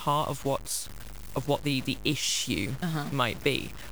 heart of what's of what the the issue uh-huh. might be